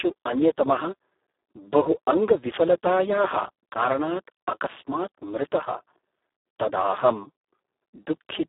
अन्यतमः बहुअङ्गविफलतायाः कारणात् अकस्मात् मृतः तदा अहं दुःखितः